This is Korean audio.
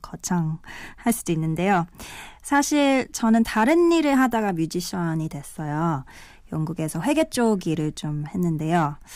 거창할 수도 있는데요. 사실 저는 다른 일을 하다가 뮤지션이 됐어요. 영국에서 회계 쪽 일을 좀 했는데요.